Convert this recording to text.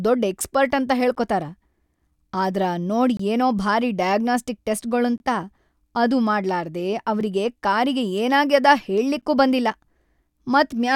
ದೊಡ್‌ ಎಕ್ಸ್‌ಪರ್ಟ್‌ ಅಂತ ಹೇಳ್ಕೊತಾರ, ಆದ್ರ ನೋಡ್ ಏನೋ ಭಾರಿ ʼಡಯಾಗ್ನೋಸ್ಟಿಕ್‌ ಟೆಸ್ಟ್ʼ‌ಗೊಳಂತ, ಅದು ಮಾಡ್ಲಾರ್ದೇ ಅವ್ರಿಗಿ ಕಾರಿಗೆ ಏನಾಗ್ಯಾದ ಹೇಳ್ಲಿಕ್ನೂ ಬಂದಿಲ್ಲ. ಮತ್‌